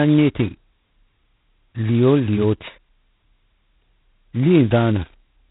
n̰ee tiŋ, liyon liyoo ti lindaanu,